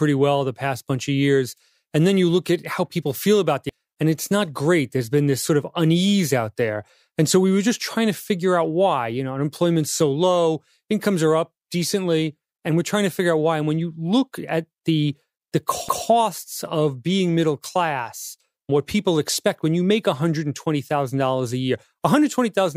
pretty well the past bunch of years, and then you look at how people feel about the and it's not great. There's been this sort of unease out there. And so we were just trying to figure out why. You know, unemployment's so low, incomes are up decently, and we're trying to figure out why. And when you look at the the costs of being middle class, what people expect when you make $120,000 a year. $120,000